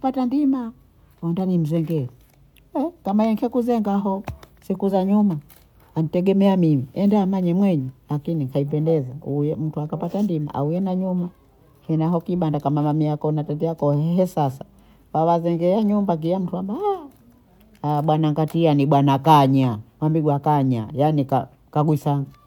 ndima naomba nimzengee kama nkio kuzenga aho siku za nyuma wantegemea mimi enda amanye mwenye, akini kaipendeze huyo mtu akapata ndima awe na nyuma huna aho kibanda wamia ko natokea ko sasa hao wazenge wa nyumba kila mtu ana heya, haya bana kantiana bana kanya hambigwa kanya yaani ka- kagusa